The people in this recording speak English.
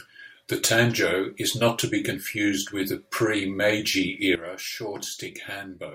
The tanjo is not to be confused with the pre-meji era short stick hanbo.